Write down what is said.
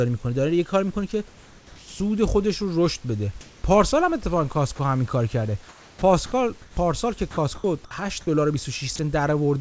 میکنه داره یه کار میکنه که سود خودش رو رشد بده پارسال هم اتفاقا کاسکو همین کار کرده پاسکال پارسال که کاسکو 8 دلار و 26 سنت ورده